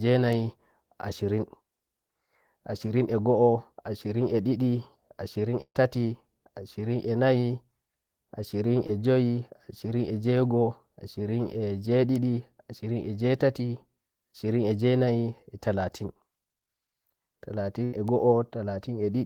nje nayiasirin ashirin e ngo'o, ashirin e ndidi, ashirn e tati, ashirin e nayi, ashirin e njoyi, ashirin e nje go'o, ashirin e nje ndidi, ashirin e nje tati, ashirin e nje nayitalatintalatin e go'o, talatin e